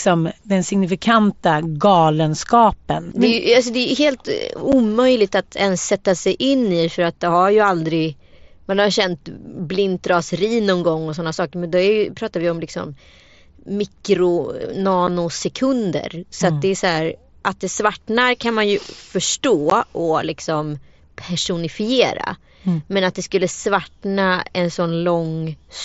liksom den signifikanta galenskapen. Det är, alltså det är helt eh, omöjligt att ens sätta sig in i för att det har ju aldrig man har känt blint raseri någon gång och sådana saker. Men då är, pratar vi om liksom mikro nanosekunder. Så mm. att det är så här, att det svartnar kan man ju förstå och liksom personifiera. Mm. Men att det skulle svartna en sån lång